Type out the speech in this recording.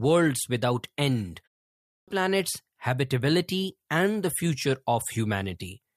Worlds Without End Exoplanets, Habitability, and the Future of Humanity.